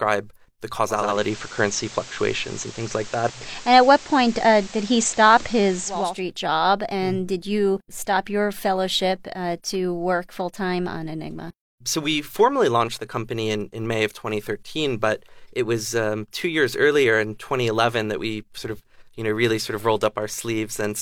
describe the causality for currency fluctuations and things like that. And at what point uh, did he stop his Wall Street job, and mm did you stop your fellowship uh, to work full time on Enigma? so we formally launched the company in, in May of 2013, but it was um, two years earlier in 2011 that we sort of, you know, really sort of rolled up our sleeves and